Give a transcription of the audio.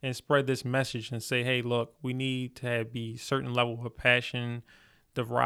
and spread this message and say, hey, look, we need to have be certain level of passion derived